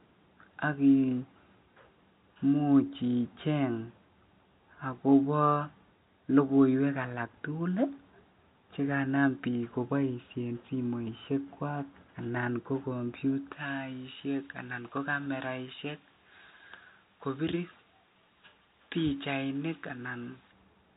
ak imuch icheng akobo lokoiwek alak tukul chekanam biik koboishen simoishekwak anan kompyutaishek anan ko cameraishek kobir pichainik anan